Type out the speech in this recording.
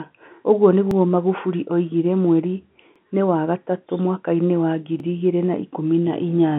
ũguo nĩguo Magufuli oigire mweri-inĩ wa gatatũ mwakainĩ wa ngiri igĩrĩ na ikũmi na inyanya.